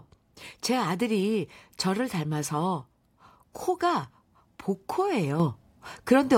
제 아들이 저를 닮아서 코가 보코예요 그런데